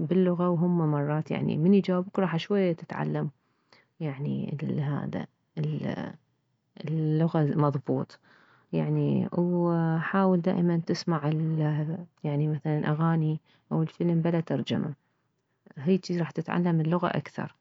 باللغة وهم مرات يعني من يجاوبوك راح شوية تتعلم يعني ال هذا اللغة المضبوط يعني وحاول دائما تسمع ال يعني مثلا اغاني او الفلم بلا ترجمة هيجي راح تتعلم اللغة اكثر